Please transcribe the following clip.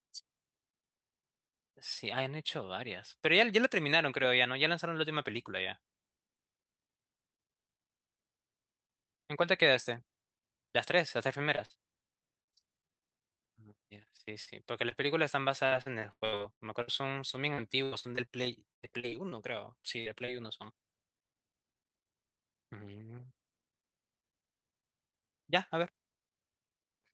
Sí, han hecho varias. Pero ya, ya la terminaron, creo, ya, ¿no? Ya lanzaron la última película, ya. ¿En cuál te quedaste? Las tres, las tres primeras. Ah, ya, Sí, sí, porque las películas están basadas en el juego. Me acuerdo, son, son bien antiguos, son del Play, de Play Uno, creo. Sí, de Play Uno son. Mm. Ya, a ver.